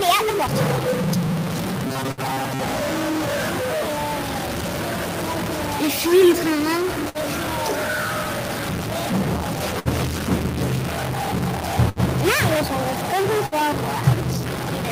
at the bottom. I filmed her. And that was one of the Gulliver's World workers.